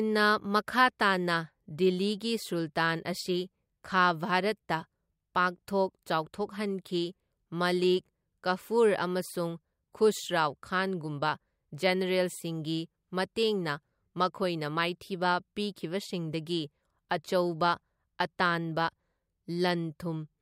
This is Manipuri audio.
ꯃꯈꯥ ꯇꯥꯅ ꯗꯤꯜꯂꯤꯒꯤ ꯁꯨꯜꯇꯥꯟ ꯑꯁꯤ ꯈꯥ ꯚꯥꯔꯠꯇ ꯄꯥꯛꯊꯣꯛ ꯆꯥꯎꯊꯣꯛꯍꯟꯈꯤ, ꯃꯂꯤꯛ ꯀꯐꯨꯔ ꯑꯃꯁꯨꯡ ꯈꯨꯁꯔꯥꯎ ꯈꯥꯟꯒꯨꯝꯕ ꯖꯦꯅꯔꯦꯜꯁꯤꯡꯒꯤ ꯃꯇꯦꯡꯅ ꯃꯈꯣꯏꯅ ꯃꯥꯏꯊꯤꯕ ꯄꯤꯈꯤꯕꯁꯤꯡꯗꯒꯤ ꯑꯆꯧꯕ ꯑꯇꯥꯟꯕ ꯂꯟ ꯊꯨꯝ